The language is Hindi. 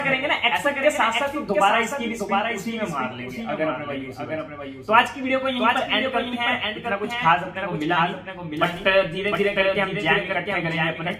अपने को ऐसा करेंगे ना एक्सूट के साथ साथ ही दोबारा इसकी भी स्पिन उसी में मार लेंगे अगर अपने भाई उसी बची तो आज की वीडियो को यहीं पर एंड करते हैं इतना कुछ खास अपने को मिला नहीं बट धीरे धीरे करके हम जैम इकट्ठे